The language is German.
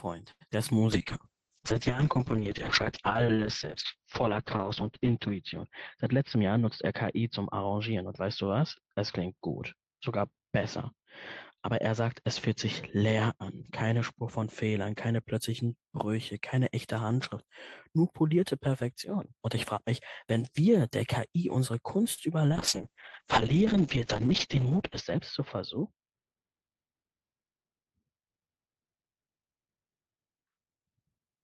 Freund, der ist Musiker. Seit Jahren komponiert er, schreibt alles selbst, voller Chaos und Intuition. Seit letztem Jahr nutzt er KI zum Arrangieren und weißt du was? Es klingt gut, sogar besser. Aber er sagt, es fühlt sich leer an. Keine Spur von Fehlern, keine plötzlichen Brüche, keine echte Handschrift. Nur polierte Perfektion. Und ich frage mich, wenn wir der KI unsere Kunst überlassen, verlieren wir dann nicht den Mut, es selbst zu versuchen?